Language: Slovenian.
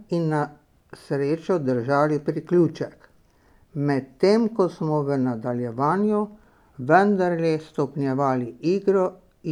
in na srečo držali priključek, medtem ko smo v nadaljevanju vendarle stopnjevali igro